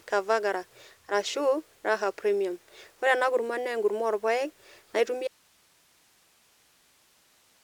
kavagara arashuu raha premium, ore ena kurumwa naa enkurumwa orpaek naitumiya